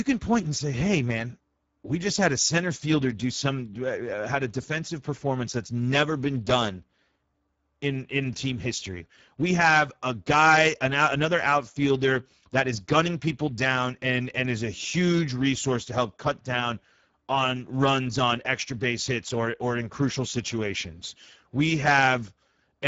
can point and say, "Hey, man, we just had a center fielder do some uh, uh, had a defensive performance that's never been done in in team history. We have a guy an, another outfielder that is gunning people down and and is a huge resource to help cut down on runs on extra base hits or or in crucial situations. We have